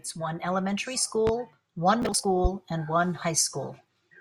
one elementary school, one middle school and one high school.